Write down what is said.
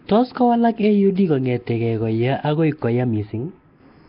Tos kowalak AUD kong'ete ge koya akoi koya missing'